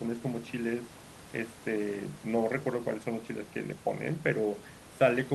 pones como chiles, este, no recuerdo cuáles son los chiles que le ponen, pero sale